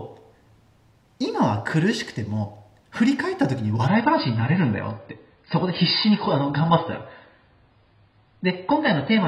と今は苦しくても振り返った時に笑い話になれるんだよってそこで必死にこうあの頑張ってたらで今回のテーマ